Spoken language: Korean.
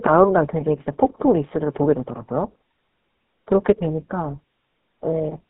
다음날 되게 진짜 폭포 리스를 보게 되더라고요. 그렇게 되니까, 어,